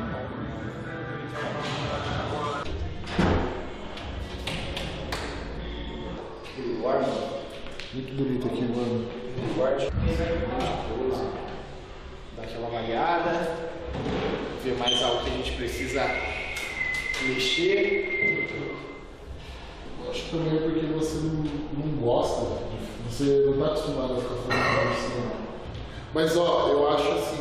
Muito bonito aqui, mano. Forte. Dá aquela avaliada, ver mais algo que a gente precisa mexer. Eu acho que também é porque você não, não gosta, você não está acostumado a ficar falando de cinema. Mas ó, eu acho assim,